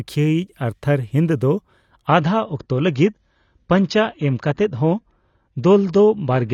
ᱨᱩᱠᱷᱤᱭᱟᱹᱤᱡ ᱟᱨᱛᱷᱟᱨ ᱦᱤᱱᱫ ᱫᱚ ᱟᱫᱷᱟ ᱚᱠᱛᱚ ᱞᱟᱹᱜᱤᱫ ᱯᱟᱱᱪᱟ ᱮᱢ ᱠᱟᱛᱮᱜ ᱦᱚᱸ, ᱫᱚᱞ ᱫᱚ ᱵᱟᱨᱜᱮᱞ